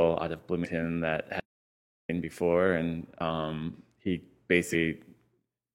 out of Bloomington that hasn't anything before. And um, he basically